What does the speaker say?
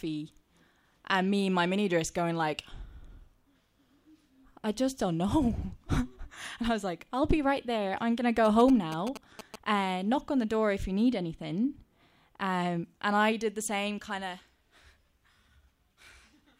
coffee, and me in my mini dress going like, "I just don't know." and I was like, "I'll be right there. I'm gonna go home now, and uh, knock on the door if you need anything." Um, and I did the same kind of.